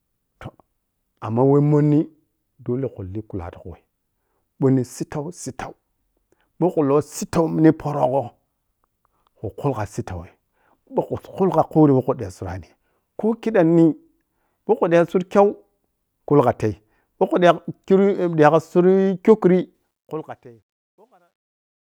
toh amma weh monni dole khu li kula ti khuri bou ni sittau-sittau ɓou khu lou sittau ni porogho khun khuli kha sittaugi ɓou khu khuli kha khuri gho woh khu da surrani ko kiƌam nii ko khu dila sur kyau kuli ka tei ko khu da chur-sur kyokhuri kulkaki ko khara